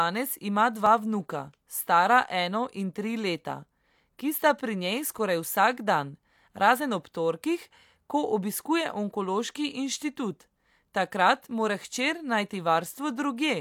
Danes ima dva vnuka, stara eno in tri leta, ki sta pri njej skoraj vsak dan, razen ob torkih, ko obiskuje Onkološki inštitut, takrat mora hčer najti varstvo drugje,